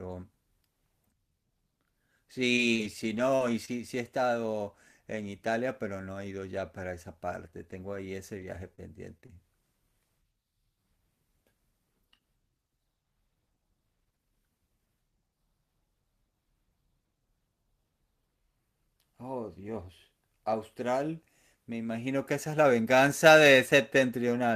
pero... Sí, sí, no, y sí, sí he estado en Italia, pero no he ido ya para esa parte. Tengo ahí ese viaje pendiente. Oh, Dios. Austral, me imagino que esa es la venganza de septentrional,